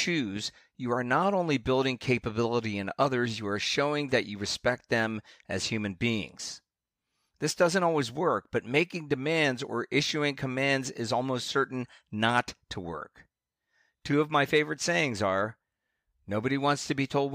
choose, you are not only building capability in others, you are showing that you respect them as human beings. This doesn't always work, but making demands or issuing commands is almost certain not to work. Two of my favorite sayings are nobody wants to be told